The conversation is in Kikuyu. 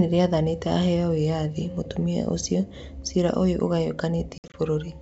nĩarathanĩte aheo wĩyathi mutumia ũcio cira ũrĩa ũgayũkanĩtie bũrũri